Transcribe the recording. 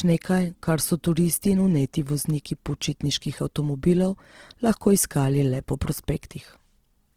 nekaj, kar so turisti in vneti vozniki počitniških avtomobilov lahko iskali le po prospektih.